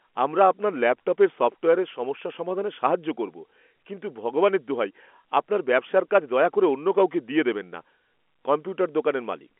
আমরা আপনার ল্যাপটপের সফ্টওয়্যারের সমস্যা সমাধানে সাহায্য করবো, কিন্তু, ভগবানের দোহাই, আপনার ব্যবসার কাজ দয়া করে অন্য কাউকে দিয়ে দেবেন না। কম্পিউটার দোকানের মালিক